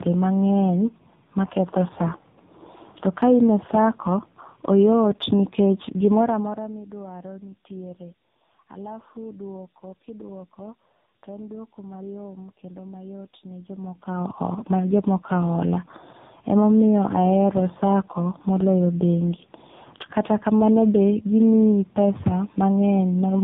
mange'ny maketho saa, to kaine sako oyot nikech gimoro amora ma idwaro nitiere , alafu dwoko ka idwoko to en dwoko mayom kendo mayot ne jomokawo hola, ema omiyo ahero sako ma oloyo bengi to kata kamanobe gimiyi pesa mange'